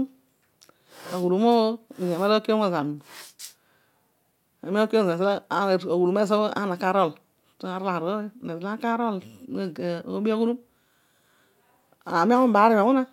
Aghudum obho oniin ami arol akiomgha zami õ. aghud um olo ana karol na arooy. na ghudum olo ana karol no'obi aghudum. Aami ami ubạaryo meemu na